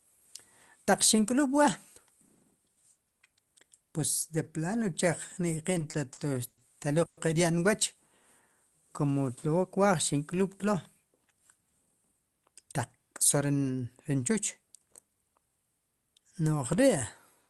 Taq xin k'lub'wa pues deplano uche jnik'qiin k'a xtelul qe rya'l nwooch, kumtlo wa kwaaj xin k'lub'tlo' taq k'sol rin chuuch no'j